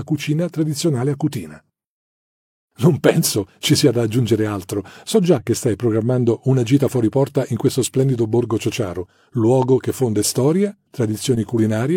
cucina tradizionale acutina. Non penso ci sia da aggiungere altro. So già che stai programmando una gita fuori porta in questo splendido borgo ciociaro, luogo che fonde storia, tradizioni culinarie,